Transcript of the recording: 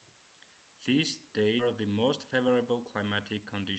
These dates offer the most favorable climatic conditions